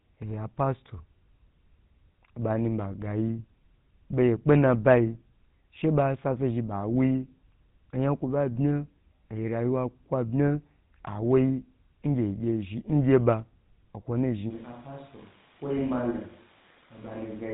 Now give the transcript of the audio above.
pastor obanu bagayi beye kpe nabayi she ba sase zhn bawo yi oyan kwo ba bma oyi rayiwa kwa bma awoyi ngye yi gye yi zhi ngye ba okwo ni zhn a pastor, kwoyi malom obanu gna